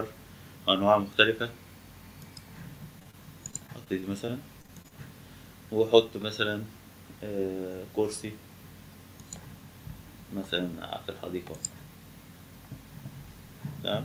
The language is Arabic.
انواع مختلفه دي مثلا واحط مثلا آه، كرسي مثلا في الحديقة تمام